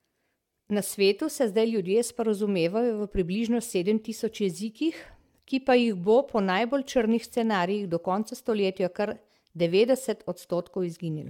Na svetu se zdaj ljudje sporazumevajo v približno sedem tisoč jezikih, ki pa jih bo po najbolj črnih scenarijih do konca stoletja kar devetdeset odstotkov izginilo.